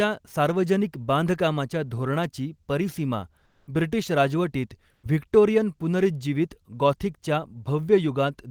सार्वजनिक बांधकामाच्या धोरणाची परिसीमा ब्रिटिश राजवटीत व्हिक्टोरिअन पुनरुज्जीवित गॉथिकच्या भव्य युगांत